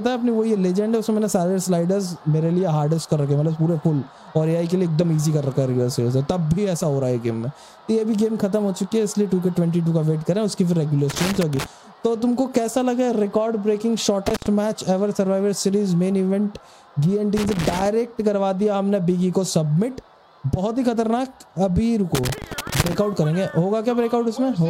है अपनी वही ये लेजेंड है उसमें मैंने सारे स्लाइडर्स मेरे लिए हार्डेस्ट कर रखे मतलब पूरे फुल और ए के लिए एकदम ईजी कर रखा है तब भी ऐसा हो रहा है गेम में तो ये भी गेम खत्म हो चुकी है इसलिए टू के ट्वेंटी टू का वेट करें उसकी फिर रेगुलर स्ट्रीम्स होगी तो तुमको कैसा लगा record breaking shortest match ever survivor series main event जी एन टीन से डायरेक्ट करवा दिया हमने बिगी को सबमिट बहुत ही खतरनाक अभी रुको ब्रेकआउट करेंगे होगा क्या ब्रेकआउट उसमें होगा